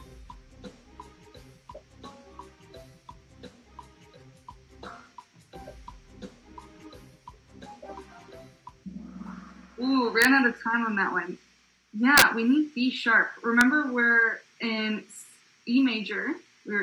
Ooh, ran out of time on that one. Yeah, we need B sharp. Remember, we're in E major. We are